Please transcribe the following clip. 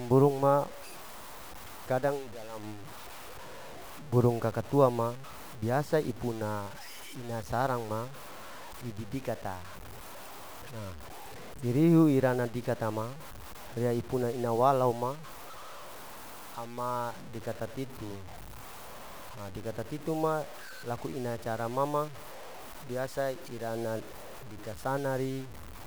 burung ma, kadang dalam, burung kaka tua ma, biasa ipuna ina sarang ma ididikata, ha irihu irana dikitama rea ipunu ina walau ma, ama dikatatitu, ha dikatatitu ma laku ina acara ma ma biasa irana dikasana, ari